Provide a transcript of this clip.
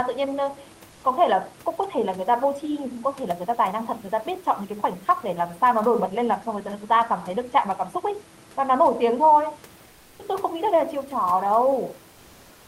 tự nhiên ờ, có thể là cũng có thể là người ta vô tri cũng có thể là người ta tài năng thật người ta biết chọn những cái khoảnh khắc để làm sao nó nổi bật lên làm cho người ta, người ta cảm thấy được chạm vào cảm xúc ấy và nó nổi tiếng thôi chứ tôi không nghĩ là đây là chiêu trò đâu